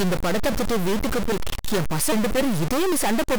இந்த படத்த பாத்துட்டு வீட்டுக்குப் என் பசங்க ரெண்டு பேரும் இதே சண்ட